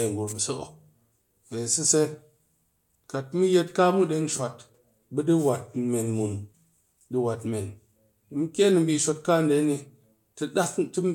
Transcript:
ngurum se ok pe seise kat mu yet kaa mu deng shwat be di wat meng